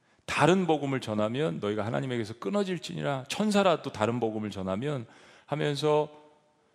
다른 복음을 전하면 너희가 하나님에게서 끊어질지니라 천사라도 다른 복음을 전하면 하면서